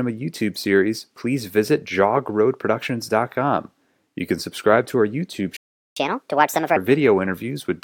YouTube series, please visit jogroadproductions.com. You can subscribe to our YouTube channel to watch some of our video interviews with